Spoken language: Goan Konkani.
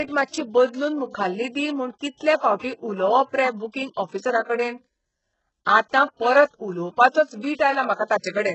मात्शी बदलून मुखाल्ली दी म्हूण कितले फावटीं उलोवप रे बुकिंग ऑफिसराकडेन? आतां परत उलोवपाचोच वीट आयला म्हाका ताचेकडेन.